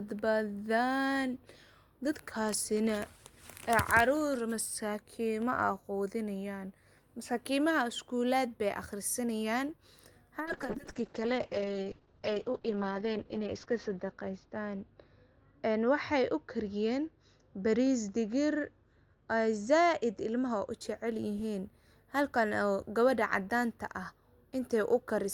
bathan dadakasinah ee carur masakima AA quthinayan mise maskimaha skulaat ba aqharisatan, Halka dadkali ee ay u imathen inay iskasadaqeysatan ee waxay u kariyeen baris digir aay saait ilmaha u jaceelyahin, halkani kabarta cadanda aah inta u galisoh